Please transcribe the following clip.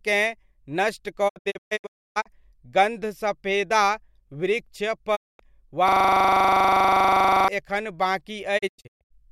नष्ट कऽ देबयवला गन्धसफेदा वृक्षपर एखन बाँकी अछि।